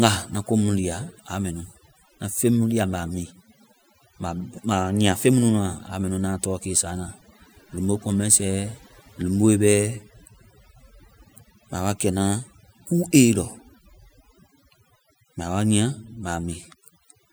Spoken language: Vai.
ŋga, ŋna komu nu lia a mɛ nu. Ŋna feŋ mu lia mbɛ a mi. Mbɛ a nyia feŋ muna, a nɛ nu na tɔ ke sana. Lumokpɔmɛsɛ, lumoe bɛ. Mbɛ a wa nyia mbɛ a mi.